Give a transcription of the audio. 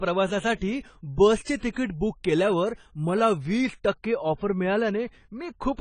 प्रवासासाठी बसचे ticket book केल्यावर मला वीस टक्के ऑफर मिळाल्याने मी खूपच